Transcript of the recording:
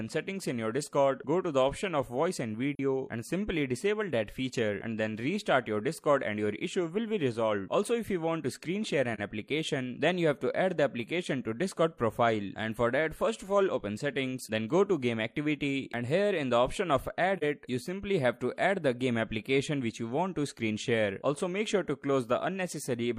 settings in your Discord, go to the option of voice and video and simply disable that feature and then restart your Discord and your issue will be resolved. Also if you want to screen share an application, then you have to add the application to Discord profile and for that first of all open settings, then go to game activity and here in the option of add it, you simply have to add the game application which you want to screen share. Also make sure to close the unnecessary